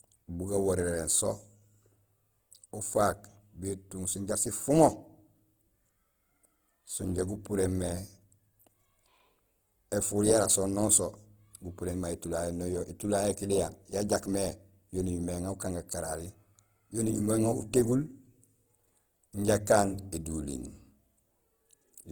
bugawaréréén so, ufaaak bétuŋ so jaraam sifumo so inja gupuréén mé éfuul yara so non so, gupuréén may étulo yayu noon. Étulo yayu ékiliya ya jak yo nuñumé éŋa ukaan gakarari, yo nuŋumé éŋa utégul inja kaan éduliin